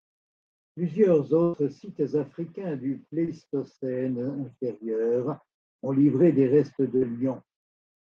Plusieurs autres sites africains du Pléistocène inférieur ont livré des restes de lion.